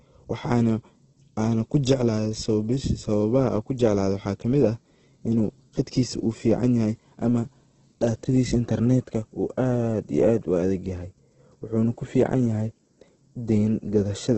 waxana aana kujecladay sababaha anku jecladay waxa ka mid ah inu qatkisu u fcnyahay ama datadisa intarnetka uu aad iyo aad u adagyahay wuxuna kufcnyahay deyn gadashada